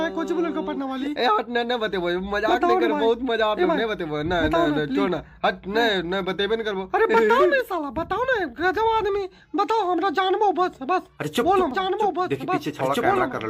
भाई कुछ बोल को पटना वाली ए हट ना ना बतेबो मजाक नहीं कर बहुत मजा आ आप ने बतेबो ना ना छोड़ ना हट ना ना बतेबे न करबो अरे बताओ ना साला बताओ ना गजब आदमी बताओ हमरा जानबो बस बस अरे चुप बोलो हमरा चुप देखिए पीछे छोड़ा कैमरा कर